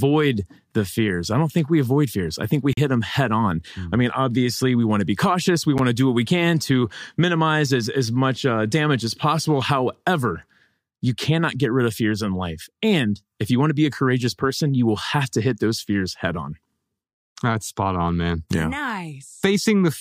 avoid the fears. I don't think we avoid fears. I think we hit them head on. Mm-hmm. I mean, obviously, we want to be cautious. We want to do what we can to minimize as, as much uh, damage as possible. However, you cannot get rid of fears in life. And if you want to be a courageous person, you will have to hit those fears head on. That's spot on, man. Yeah. Nice. Facing the